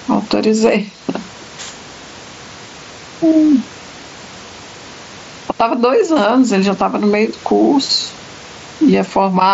autorizei. Hum. Eu tava dois anos, ele já estava no meio do curso. Ia formar